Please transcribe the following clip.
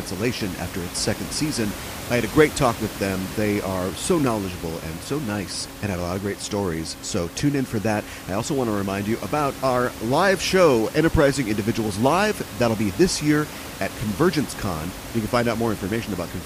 cancellation after its second season. I had a great talk with them. They are so knowledgeable and so nice and had a lot of great stories. So tune in for that. I also want to remind you about our live show, Enterprising Individuals Live. That'll be this year at Convergence Con. You can find out more information about